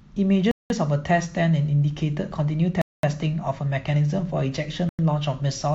images of a test stand indicated continued testing of a mechanism for ejection launch of missiles